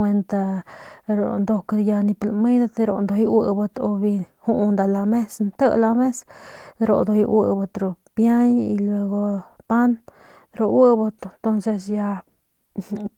kuent ru nduc ya mu lmedat dujuy auebat do bi auebat da lames nte lames ru ndujuy aubat ru piay y luego pan ru auibat ntonces